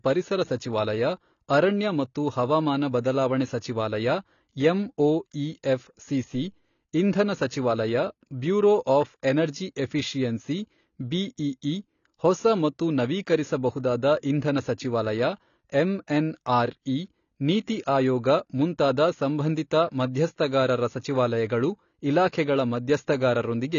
ಪರಿಸರ ಸಚಿವಾಲಯ, ಅರಣ್ಯ ಮತ್ತು ಹವಾಮಾನ ಬದಲಾವಣೆ ಸಚಿವಾಲಯ ಎಂಒಇಎಫ್ ಸಿಸಿ, ಇಂಧನ ಸಚಿವಾಲಯ, bureau of energy efficiency BEE, ಹೊಸ ಮತ್ತು ನವೀಕರಿಸಬಹುದಾದ ಇಂಧನ ಸಚಿವಾಲಯ ಎಂಎನ್ಆರ್ ಇ, ನೀತಿ ಆಯೋಗ ಮುಂತಾದ ಸಂಬಂಧಿತ ಮಧ್ಯಸ್ಥಗಾರರ ಸಚಿವಾಲಯಗಳು ಇಲಾಖೆಗಳ ಮಧ್ಯಸ್ಥಗಾರರೊಂದಿಗೆ